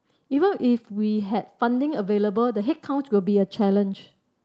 even if we had funding available the headcount will be a challenge